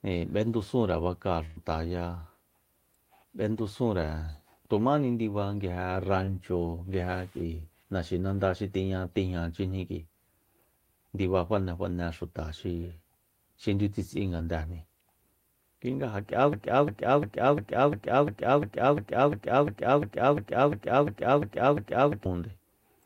ijin b'endusúnre baca xutaya b'endusunre tujmáni ndiba nguije ranchyúu nguije k'ui naxinanda xi tiña tijñachijni k'ui ndiba fane- fane xuta xi- xi ndiutsis'ui ngandejni kuinga ja k'ia xúunde